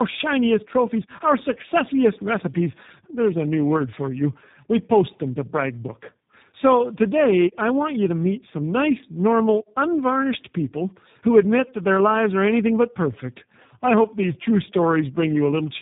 shiniest trophies, our successiest recipes. There's a new word for you. We post them to Bragbook. So, today, I want you to meet some nice, normal, unvarnished people who admit that their lives are anything but perfect. I hope these true stories bring you a little